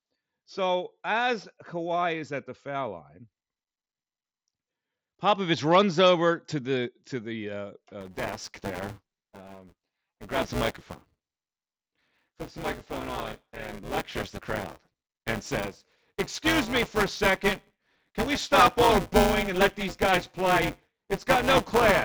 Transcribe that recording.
So as Kawhi is at the foul line, Popovich runs over to the to the uh, uh, desk there um, and grabs a microphone, flips the microphone on, and lectures the crowd and says, "Excuse me for a second. Can we stop all the booing and let these guys play? It's got no class.